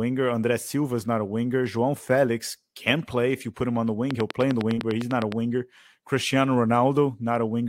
winger, Andres Silva is not a winger, João Felix can play if you put him on the wing, he'll play in the wing, but he's not a winger. Cristiano Ronaldo, not a winger